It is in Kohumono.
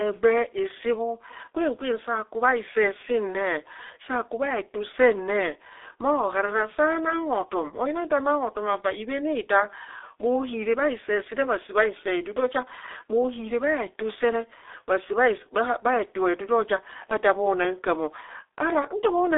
egbee asaa bho kwen kwen saa ku bha isee siin ne, sa ku bha netu seen ne bhao harara agina nta nanv otom abaa ibhem bho hiiree bha see sii re bha saa bha see hidudu o, ya bho hiire bha hetu sere bha saa bha hetu hedudu oja ada mo nang kạạmo ara nta bho